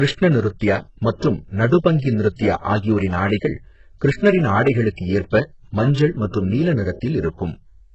கிருஷ்ண நிருத்யா மற்றும் நடுபங்கி நிருத்யா ஆகியோரின் ஆடைகள் கிருஷ்ணரின் ஆடைகளுக்கு ஏற்ப மஞ்சள் மற்றும் நீல நிறத்தில் இருக்கும்.